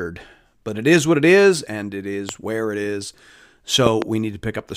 But it is what it is, and it is where it is. So, we need to pick up the